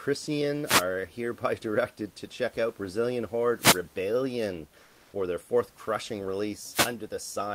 Krisiun are hereby directed to check out Brazilian Horde Rebellion for their fourth crushing release under the sign